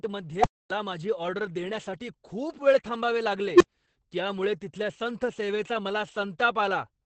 मला माझी ऑर्डर देण्यासाठी खूप वेळ थांबावे लागले, त्यामुळे तिथल्या संथ सेवेचा मला संताप आला.